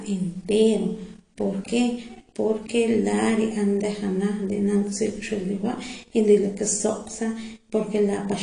enteerto ¿por qué? Pporke laa' nri'an reh janaj nre'nam aka sa rik'uxbal riwa' n'ila suq aka porke la